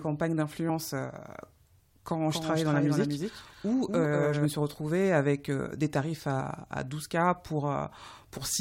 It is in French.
campagnes d'influence quand je travaillais dans la musique, où euh, je me suis retrouvée avec euh, des tarifs à, 12K pour, euh, pour,